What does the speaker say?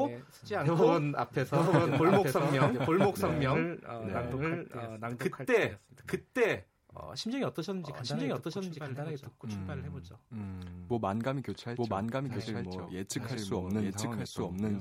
쓰지 않고 음. 대법원 앞에서 이제 볼목 성명을 네. 어, 낭독할 때였습니다. 그때 어, 심정이 어떠셨는지 간단하게 듣고 출발을 해보죠. 음, 뭐 만감이 교차했죠. 사실 네. 뭐 예측할 수 없는